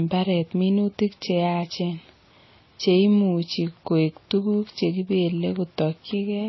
mbareet minutik che yaacheen, che imuuchi koek tuguuk che kibeelei kotokyigei